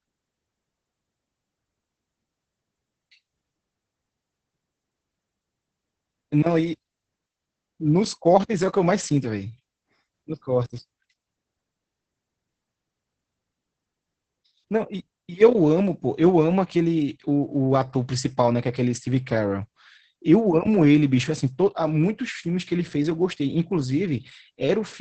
Não, e nos cortes é o que eu mais sinto, velho. Nos cortes. Não, e, e eu amo, pô, eu amo aquele, o, o ator principal, né, que é aquele Steve Carell. Eu amo ele, bicho, assim, to, há muitos filmes que ele fez eu gostei. Inclusive, era o